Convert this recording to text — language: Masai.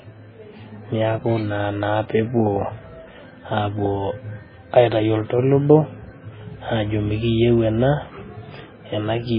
neaku ina naa pewuo aitai oltoilo ajo mekiyou ena ena